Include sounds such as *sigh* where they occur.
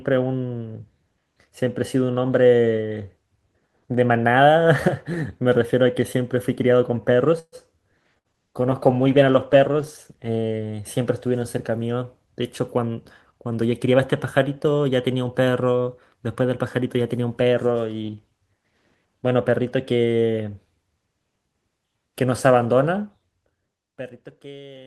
un... Siempre he sido un hombre de manada. *laughs* Me refiero a que siempre fui criado con perros. Conozco muy bien a los perros, eh, siempre estuvieron cerca mío. De hecho, cuan- cuando ya criaba este pajarito, ya tenía un perro. Después del pajarito ya tenía un perro. Y bueno, perrito que, que nos abandona, perrito que